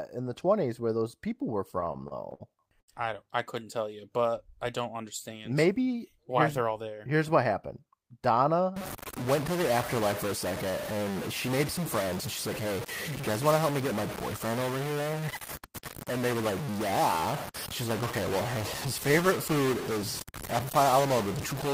in the twenties where those people were from, though. I don't. I couldn't tell you, but I don't understand. Maybe why they're all there. Here's what happened. Donna went to the afterlife for a second, and she made some friends, and she's like, "Hey, you guys want to help me get my boyfriend over here?" And they were like, "Yeah." She's like, "Okay, well, her his favorite food is apple pie a la mode with a two cola chaser.